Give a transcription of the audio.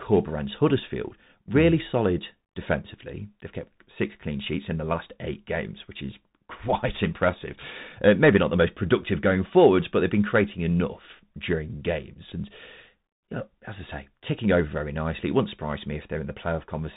Corberan's Huddersfield. Hmm. Really mm. solid defensively. They've kept six clean sheets in the last eight games, which is quite impressive. Uh, maybe not the most productive going forwards, but they've been creating enough during games. And as I say, ticking over very nicely. It wouldn't surprise me if they're in the playoff